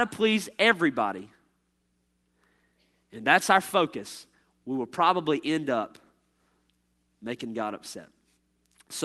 to please everybody, and that's our focus, we will probably end up making God upset. So,